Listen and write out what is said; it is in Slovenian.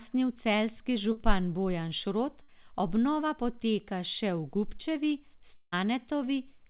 celjski župan Bojan Šrot, obnova poteka še v Gubčevi, Stanetovi